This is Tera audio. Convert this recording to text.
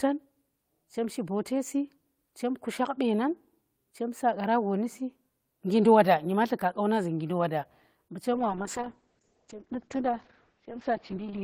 chem si bote si, chem khushakh benang chem saa ƙarago nu si nggindi woda nyimatli ka qa wonang za nggindi woda, mbu chem wa maasa chem dukhtu nda chem sa chinbili